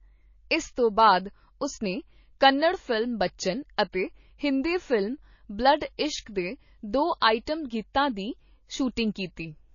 ਇਸ ਤੋਂ ਬਾਅਦ ਉਸ ਨੇ ਕੰਨੜ ਫ਼ਿਲਮ 'ਬੱਚਨ' ਅਤੇ ਹਿੰਦੀ ਫ਼ਿਲਮ 'ਬਲੱਡ ਇਸ਼ਕ' ਦੇ ਦੋ ਆਈਟਮ ਗੀਤਾਂ ਦੀ ਸ਼ੂਟਿੰਗ ਕੀਤੀ।